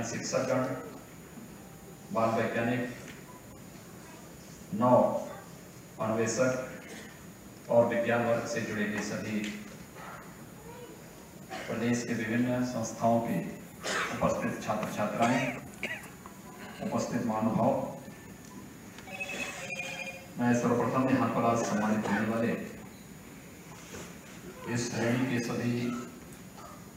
शिक्षकगण बाल वैज्ञानिक नौ अन्वेषक और विज्ञान वर्ग से जुड़े हुए सभी प्रदेश के विभिन्न संस्थाओं के उपस्थित छात्र छात्राएं उपस्थित महानुभाव मैं सर्वप्रथम यहाँ पर आज सम्मानित होने वाले इस श्रेणी के सभी